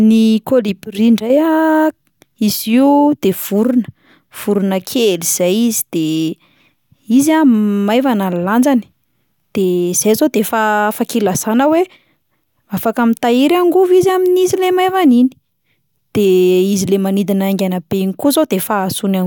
Ny kôlibria indray a, izy io de vorona, vorona kely izay izy de izy a m- maivana ny lanjany, de zay izao de efa afaka ilazana hoe afaka mitahiry angovo izy amin'izy 'lay maivana, de izy le manidina haingana be iny koa zao de efa ahazoany